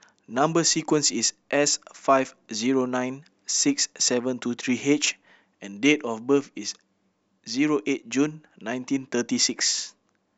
number sequence is S five zero nine six seven two three H and date of birth is zero eight June nineteen thirty six